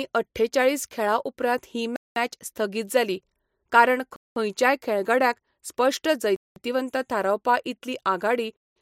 अठ्ठेचाळीस खेळां उपरांत ही मॅच स्थगीत जाली, कारण खंयच्याच खेळगड्याक स्पश्ट जैतिवंत थारावपा इतली आघाडी